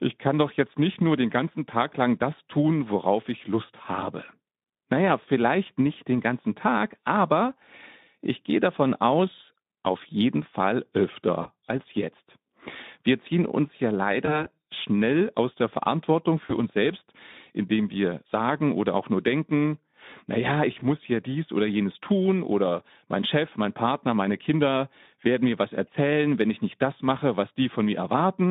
ich kann doch jetzt nicht nur den ganzen Tag lang das tun, worauf ich Lust habe. Naja, vielleicht nicht den ganzen Tag, aber ich gehe davon aus, auf jeden Fall öfter als jetzt. Wir ziehen uns ja leider schnell aus der Verantwortung für uns selbst, indem wir sagen oder auch nur denken, naja, ich muss ja dies oder jenes tun oder mein Chef, mein Partner, meine Kinder werden mir was erzählen, wenn ich nicht das mache, was die von mir erwarten.